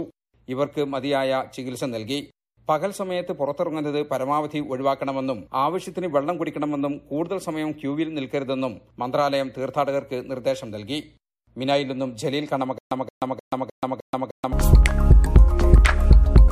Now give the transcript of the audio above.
ഇവർക്ക് മതിയായ ചികിത്സ നൽകി പകൽ സമയത്ത് പുറത്തിറങ്ങുന്നത് പരമാവധി ഒഴിവാക്കണമെന്നും ആവശ്യത്തിന് വെള്ളം കുടിക്കണമെന്നും കൂടുതൽ സമയം ക്യൂവിൽ നിൽക്കരുതെന്നും മന്ത്രാലയം തീർത്ഥാടകർക്ക് നിർദ്ദേശം നൽകി മിനായിൽ നിന്നും ജലീൽ കണ്ണമകലം